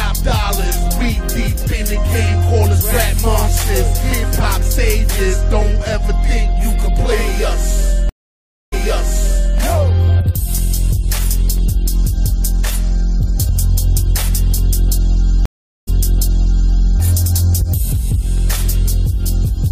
faces, hip hop sages don't